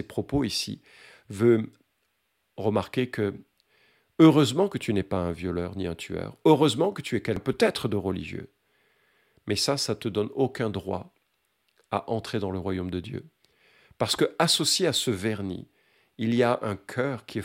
propos ici, veut remarquer que heureusement que tu n'es pas un violeur ni un tueur, heureusement que tu es quelqu'un peut-être de religieux. Mais ça, ça te donne aucun droit à entrer dans le royaume de Dieu. Parce que associé à ce vernis, il y a un cœur qui est